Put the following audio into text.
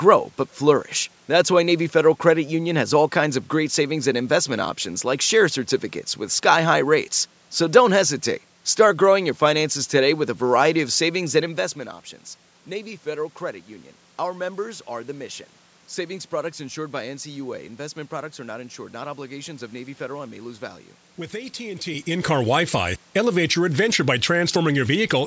grow, but flourish. That's why Navy Federal Credit Union has all kinds of great savings and investment options like share certificates with sky high rates. So don't hesitate. Start growing your finances today with a variety of savings and investment options. Navy Federal Credit Union. Our members are the mission. Savings products insured by NCUA. Investment products are not insured. Not obligations of Navy Federal and may lose value. With AT&T in-car Wi-Fi, elevate your adventure by transforming your vehicle